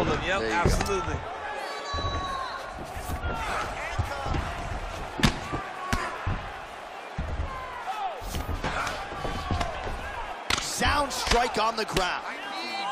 him. him. Yep, absolutely. Sound strike on the ground.